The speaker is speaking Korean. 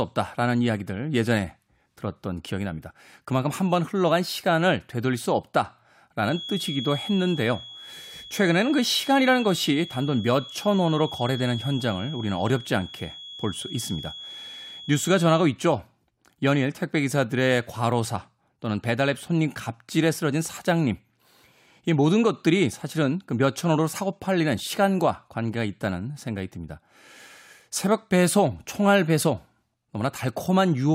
없다라는 이야기들 예전에 들었던 기억이 납니다. 그만큼 한번 흘러간 시간을 되돌릴 수 없다라는 뜻이기도 했는데요. 최근에는 그 시간이라는 것이 단돈 몇천 원으로 거래되는 현장을 우리는 어렵지 않게 볼 수 있습니다. 뉴스가 전하고 있죠. 연일 택배기사들의 과로사 또는 배달앱 손님 갑질에 쓰러진 사장님. 이 모든 것들이 사실은 그 몇천 원으로 사고 팔리는 시간과 관계가 있다는 생각이 듭니다. 새벽 배송, 총알 배송, 너무나 달콤한